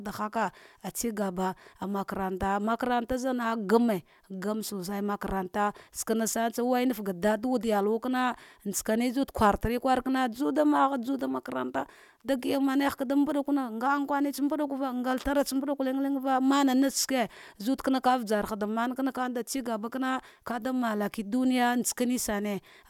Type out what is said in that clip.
haka alugaba makaranta, makaranta zana gane game bo jai makaranta tsanan san tsa wainaf gadadaghi kazud kwartari kwar kana duwada makarata da gida manwujaka nga afanitsa mabuduka ngath antsa mbuuk kwata kwata, mansake zadka na ka ujargha da mankana cigabakan kadama hki duniya skane sare